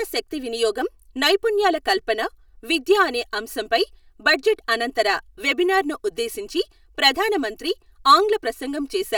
శక్తి వినియోగం, నైపుణ్యాల కల్పన, విద్య అనే అంశంపై బడ్జెట్ అనంతర వెబినార్నుఉద్దేశించి ప్రధాన మంత్రి ఆంగ్ల ప్రసంగం చేసారు.